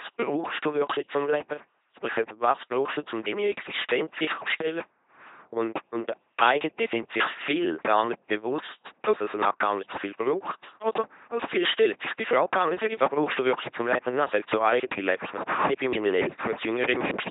brauchst du wirklich zum Leben? Also Ich sage, was brauchst du, um deine Existenz sicherzustellen? Und, und eigentlich sind sich viele gar nicht bewusst, dass es auch gar nicht so viel braucht, oder? Also viele stellen sich die Frage an, sagen, was brauchst du wirklich zum Leben? Und dann sagt sie, ja, eigentlich lebe ich noch daheim bei meinen Eltern, wenn es jüngere Menschen